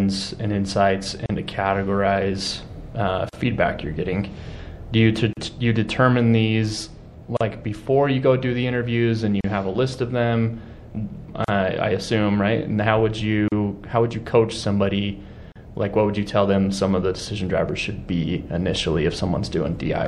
and insights and to categorize uh, feedback you're getting, do you t- you determine these like before you go do the interviews and you have a list of them? uh, I assume, right? And how would you how would you coach somebody? Like, what would you tell them some of the decision drivers should be initially if someone's doing